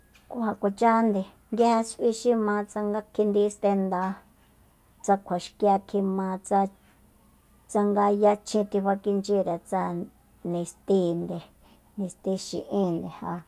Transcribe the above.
Kú ja kuachajande nguije s'ui xi ma tsanga kjindi stenda tsa kjua xkie kjima tsa- tsanga yachjin tifakichyire tsa nistíinde nisti xi'índe